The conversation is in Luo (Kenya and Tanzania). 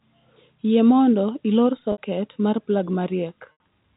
yie mondo ilor soket mar plag mariek